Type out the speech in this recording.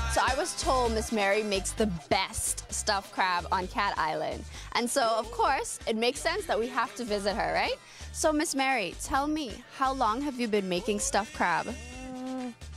was told Miss Mary makes the best stuffed crab on Cat Island. And so, of course, it makes sense that we have to visit her, right? So, Miss Mary, tell me, how long have you been making stuffed crab? Uh,